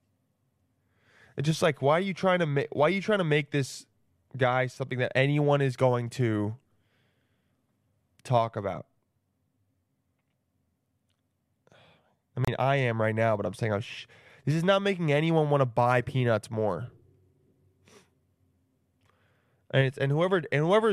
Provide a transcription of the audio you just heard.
It's just like why are you trying to make why are you trying to make this guy something that anyone is going to talk about? I mean, I am right now, but I'm saying oh, sh- this is not making anyone want to buy peanuts more. And it's and whoever and whoever's